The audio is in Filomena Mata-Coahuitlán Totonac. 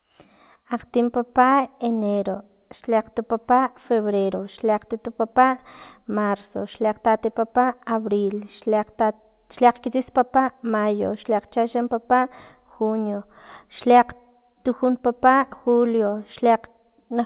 Akgtim papa enero, xliaktu papa febrero, xliakgtutu papa marzo, xliakgtati papa abril, xliatat- xliakgkitsis papa mayo, xliakgchaxan papa junio, xliakgtujun papa julio, xliaktnajats